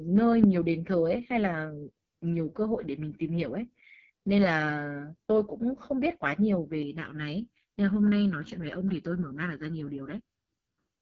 nơi nhiều đền thờ ấy hay là nhiều cơ hội để mình tìm hiểu ấy nên là tôi cũng không biết quá nhiều về đạo này ấy. Nên là hôm nay nói chuyện với ông thì tôi mở mang được ra nhiều điều đấy